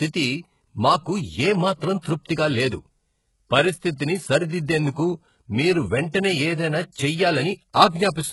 స్థితి మాకు ఏ మాత్రం తృప్తిగా లేదు, పరిస్థితిని సరిదిద్దేందుకు మీరు వెంటనే ఏదైనా చెయ్యాలని ఆజ్ఞాపిస్తున్నాం.